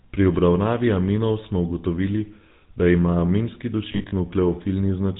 Pri obravnavi aminov smo ugotovili, da ima aminski dušik nukleofilni